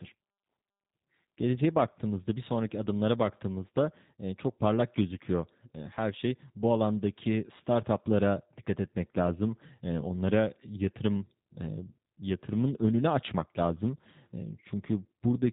Geleceğe baktığımızda, bir sonraki adımlara baktığımızda e, çok parlak gözüküyor ee, her şey. Bu alandaki startuplara dikkat etmek lazım. Ee, onlara yatırım e, yatırımın önünü açmak lazım. Ee, çünkü